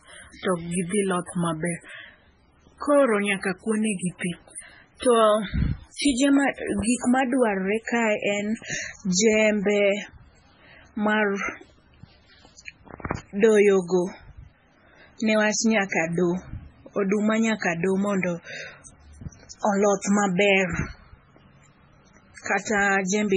tok gidhi loth maber koro nyaka kwo ne gi pii. To tije gik madwarrre kae en jembe mar doyo go newach nyaka doo . Oduma nyaka doo mondo oloth maber kata jembe